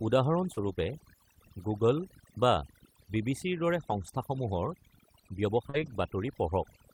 উদাহৰণস্বৰূপে, গুগল বা বিবিচিৰ দৰে সংস্থাসমূহৰ ব্যৱসায়িক বাতৰি পঢ়ক।